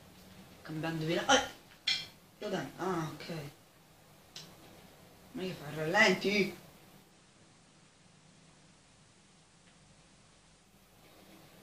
Cambiando penalmente. Oh! Ah, ok. Ma che fa? Rallenti!